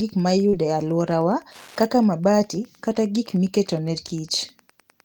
gik mayude e aluora wa kaka mabati kata gik miketone kich